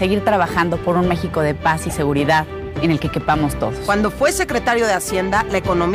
seguir trabajando por un México de paz y seguridad en el que quepamos todos. Cuando fue secretario de Hacienda, la economía